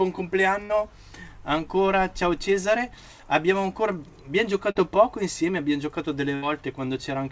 buon compleanno ancora ciao Cesare abbiamo ancora abbiamo giocato poco insieme abbiamo giocato delle volte quando c'era anche